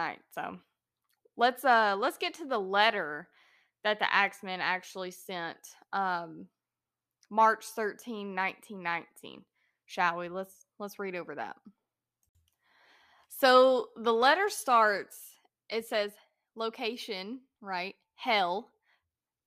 night, so let's uh let's get to the letter that the Axemen actually sent um March 13, 1919. Shall we? Let's let's read over that. So the letter starts, it says location, right? Hell,